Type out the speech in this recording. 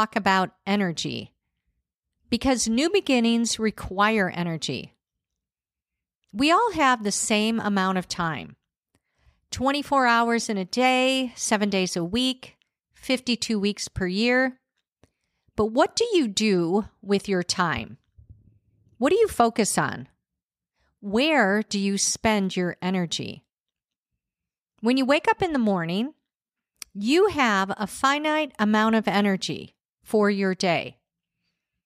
about energy because new beginnings require energy. We all have the same amount of time 24 hours in a day, seven days a week, 52 weeks per year. But what do you do with your time? What do you focus on? Where do you spend your energy? When you wake up in the morning, you have a finite amount of energy for your day.